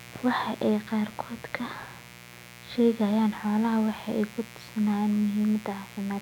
Waxa ay qaarkood ka sheegaan xoolahooda waxa ay ku tusaysaa muhiimadda caafimaadku